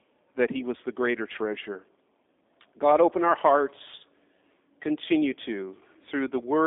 that he was the greater treasure. God, open our hearts, continue to, through the